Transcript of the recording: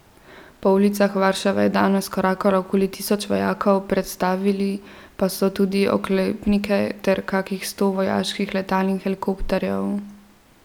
Po ulicah Varšave je danes korakalo okoli tisoč vojakov, predstavili pa so tudi oklepnike ter kakih sto vojaških letal in helikopterjev.